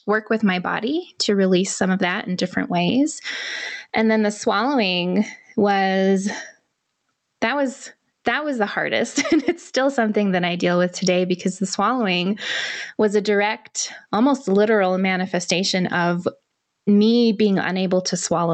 work with my body to release some of that in different ways. And then the swallowing was that was that was the hardest and it's still something that I deal with today because the swallowing was a direct almost literal manifestation of me being unable to swallow